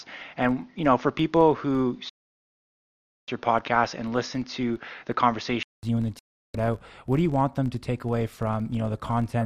And you know, for people who your podcast and listen to the conversations you and the team out, what do you want them to take away from you know the content